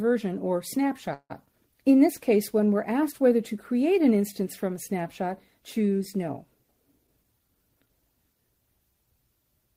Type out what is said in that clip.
version or snapshot. In this case, when we're asked whether to create an instance from a snapshot, choose No.